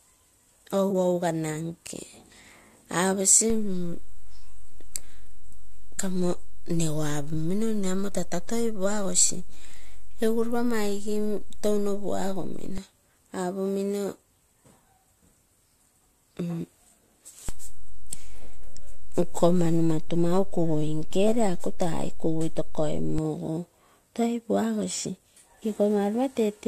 Ouougana aposi kamo nego apomino nego kamo tota toi puagosi egu ropa maigim touno puagomino apomino nkoma numatu mau kugui nke lee aku tai kugai tokoimugu toi puagoi, iko mau ropa